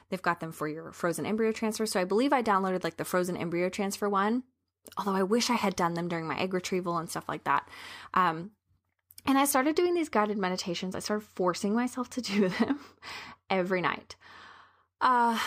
They've got them for your frozen embryo transfer. So I believe I downloaded like the frozen embryo transfer one. Although I wish I had done them during my egg retrieval and stuff like that. Um, and I started doing these guided meditations. I started forcing myself to do them every night. Uh,